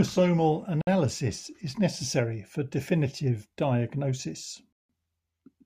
Chromosomal analysis is necessary for definitive diagnosis.